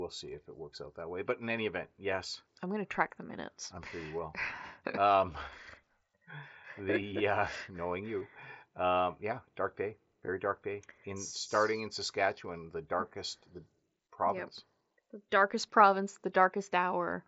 we'll see if it works out that way. But in any event, yes. I'm going to track the minutes. I'm sure you will. um, the uh, knowing you, um, yeah, dark day, very dark day. In starting in Saskatchewan, the darkest the province. Yep. The darkest province, the darkest hour,